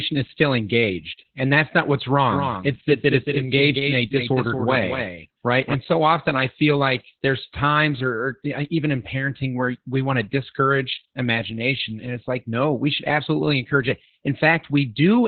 is still engaged and that's not what's wrong. It's that that it's engaged in a disordered way, right? And so often I feel like there's times or, or even in parenting where we want to discourage imagination and it's like no, we should absolutely encourage it. In fact, we do